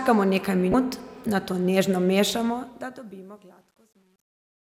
nekaj minut, nato nežno mešamo, da dobimo gladko zmes.